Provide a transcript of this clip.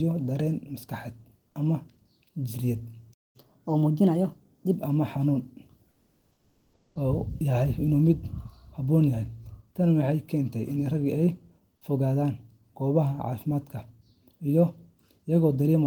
dareen maskaxeed ama jireed oo muujinaya dhib ama xanuun uu yahay mid aan u habboonayn. Tani waxay keentaa in ragga ay ka fogaadaan goobaha caafimaadka. iyagoo dareemaya